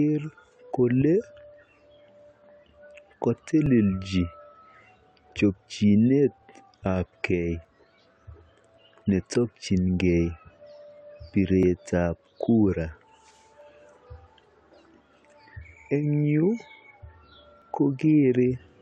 kole katelelchi chopchinet ap gei netokyingee biretab kura eng yu koker